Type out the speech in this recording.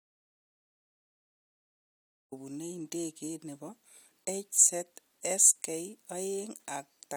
kobune ndegeit nebo HZSK2 ak